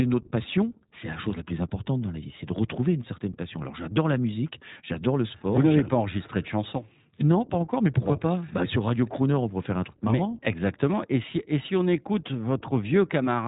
une autre passion, c'est la chose la plus importante dans la vie, c'est de retrouver une certaine passion. Alors j'adore la musique, j'adore le sport. Vous n'avez pas enregistré de chansons non, pas encore, mais pourquoi pas bah, Sur Radio Crooner, on pourrait faire un truc marrant. exactement. Et si, et si on écoute votre vieux camarade